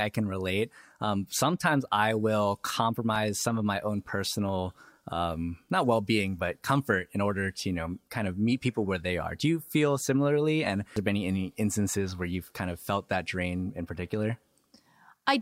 I can relate. Um, sometimes I will compromise some of my own personal, um, not well-being, but comfort in order to, you know, kind of meet people where they are. Do you feel similarly? And there been any instances where you've kind of felt that drain in particular? I